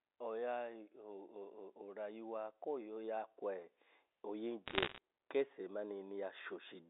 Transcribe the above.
Oya o-o orayuwa ko yoya kwe oyingye kese mani ni ya shoshi